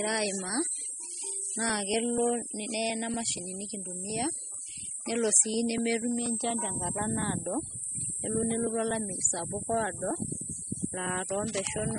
aima na kelo nee ena mashini nikintumia nelo si nemetumi enchan tenkata nado, elo nelotu alameyu sapuk oado, aa tonpeshon